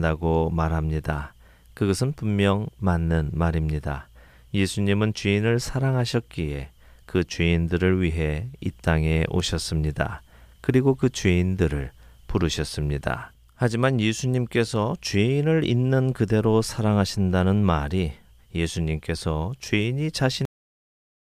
말합니다. 그것은 분명 맞는 말입니다. 예수님은 주인을 사랑하셨기에 그 주인들을 위해 이 땅에 오셨습니다. 그리고 그 주인들을 부르셨습니다. 하지만 예수님께서 주인을 있는 그대로 사랑하신다는 말이 예수님께서 주인이 자신의